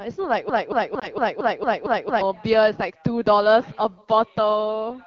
so like know beer is like two dollar a bottle